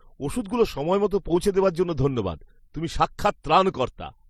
ওষুধগুলো সময়মতো পৌঁছে দেওয়ার জন্য ধন্যবাদ। তুমি সাক্ষাৎ ত্রাণকর্তা।